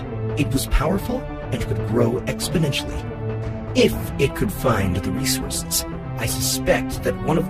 It was powerful and could grow exponentially if it could find the resources. I suspect that one of